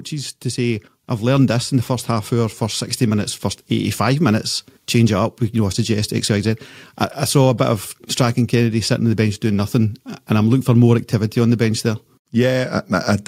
coaches to say, I've learned this in the first half hour, first 60 minutes, first 85 minutes, change it up. We you know, I suggest X, Y, Z. I, I saw a bit of Strachan Kennedy sitting on the bench doing nothing, and I'm looking for more activity on the bench there. Yeah, I, I, I,